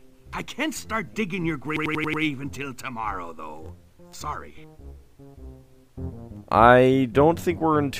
I can't start digging your grave until tomorrow, though. Sorry. I don't think we're in too